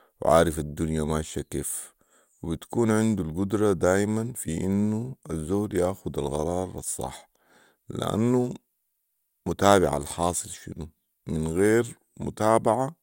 وعارف الدنيا ماشيه كيف وبتكون عنده القدره دايما في انو الزول ياخد القرار الصاح ، لانو متابع الحاصل شنو ، من غير متابعة